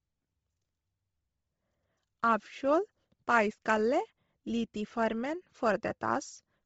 Avkjøl pai-skallet litt i formen før det tas